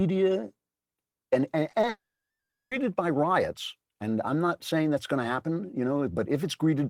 media, and and, and greeted by riots and I'm not saying that's going to happen, you know, but if it's greeted